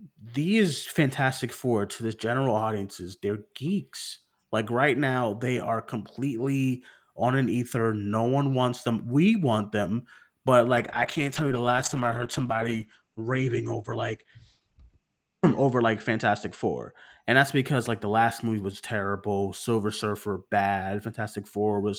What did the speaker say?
these Fantastic Four to this general audiences, they're geeks. Like right now, they are completely on an ether. No one wants them. We want them, but like I can't tell you the last time I heard somebody raving over like over like Fantastic Four. And that's because like the last movie was terrible, Silver Surfer bad, Fantastic Four was